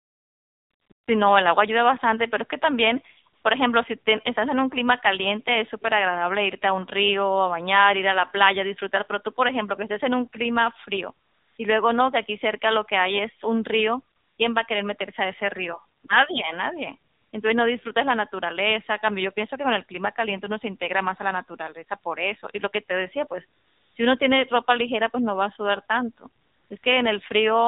Sí, no, el agua ayuda bastante, pero es que también, por ejemplo, si te- estás en un clima caliente, es súper agradable irte a un río, a bañar, ir a la playa, disfrutar, pero tú, por ejemplo, que estés en un clima frío y luego no, que aquí cerca lo que hay es un río, ¿quién va a querer meterse a ese río? Nadie, nadie. Entonces no disfrutas la naturaleza, a cambio, yo pienso que con el clima caliente uno se integra más a la naturaleza por eso. Y lo que te decía, pues, si uno tiene ropa ligera, pues no va a sudar tanto. Es que en el frío